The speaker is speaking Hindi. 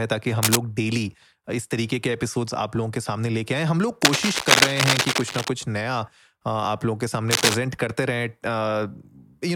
है ताकि हम लोग डेली इस तरीके के एपिसोड्स आप लोगों के सामने लेके आए हम लोग कोशिश कर रहे हैं कि कुछ ना कुछ नया आप लोगों के सामने प्रेजेंट करते रहें यू